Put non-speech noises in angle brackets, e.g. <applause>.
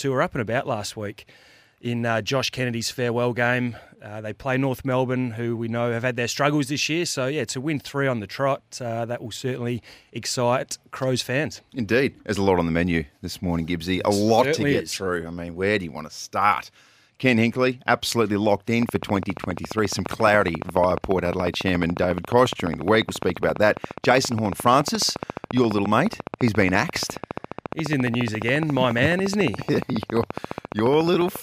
who were up and about last week in uh, Josh Kennedy's farewell game. Uh, they play North Melbourne, who we know have had their struggles this year. So, yeah, to win three on the trot, uh, that will certainly excite Crows fans. Indeed. There's a lot on the menu this morning, Gibbsy. A lot to get is. through. I mean, where do you want to start? Ken Hinkley, absolutely locked in for 2023. Some clarity via Port Adelaide chairman David Koch during the week. We'll speak about that. Jason Horne-Francis, your little mate, he's been axed. He's in the news again, my man, isn't he? <laughs> your little